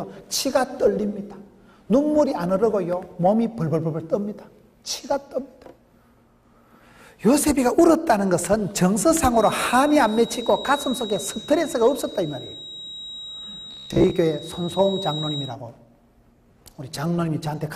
치가 떨립니다. 눈물이 안 흐르고요. 몸이 벌벌벌벌 니다 치가 떱니다. 요셉이가 울었다는 것은 정서상으로 한이 안 맺히고 가슴속에 스트레스가 없었다 이 말이에요. 저희 교회 손소홍 장로님이라고 우리 장로님이 저한테